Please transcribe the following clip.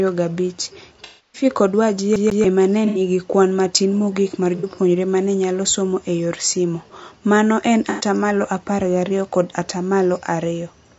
gabich. kod Wajir eme ne nigo kwan matin mogik mar jopuonjre mane nyalo somo e yor simo. Mano en atamalo apar gario kod atamalo ario.